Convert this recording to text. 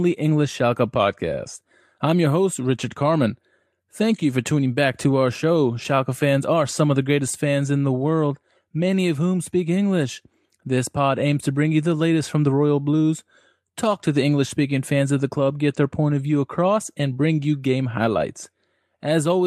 English Schalke podcast. I'm your host, Richard Carmen. Thank you for tuning back to our show. Schalke fans are some of the greatest fans in the world, many of whom speak English. This pod aims to bring you the latest from the Royal Blues, talk to the English speaking fans of the club, get their point of view across, and bring you game highlights. As always,